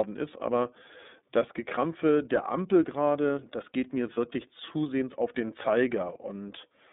worden ist, aber das Gekrampfe der Ampel gerade, das geht mir wirklich zusehends auf den Zeiger und